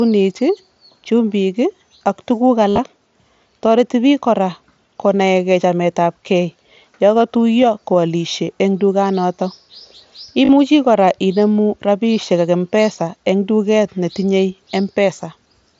sobunit, chumbik ak tuguk alak. Toreti pik kora konae ke chamet ab kei ya katuyo koalishei eng duket notok imuchi kora inemu robishek ing [mpesa] eng duket ne tinye [mpesa]